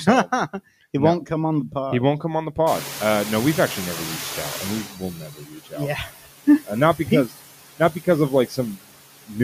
So, he no, won't come on the pod. He won't come on the pod. Uh, no, we've actually never reached out, and we will never reach out. Yeah, uh, not because not because of like some